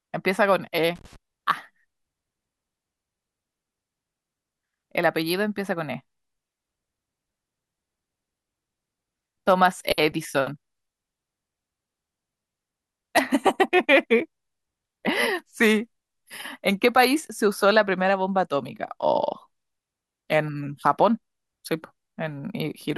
Empieza con E. Ah, el apellido empieza con E. Thomas Edison. Sí. ¿En qué país se usó la primera bomba atómica? Oh. en Japón, sí, po, en Hi-